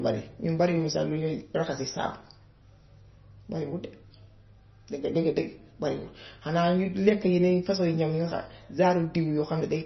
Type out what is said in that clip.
bare, ñun bariwuñ sax lu ñuy raxase saabu, bariwut de. Dëgg-dëgg bariwut de xanaa lekk yi yenn façon nam yi nga xam ne genre u diw yoo xam ne day